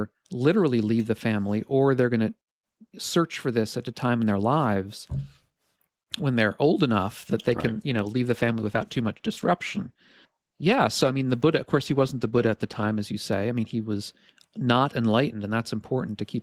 literally leave the family or they're going to search for this at a time in their lives when they're old enough that they right. can, you know, leave the family without too much disruption. Yeah. So, I mean, the Buddha, of course, he wasn't the Buddha at the time, as you say. I mean, he was not enlightened, and that's important to keep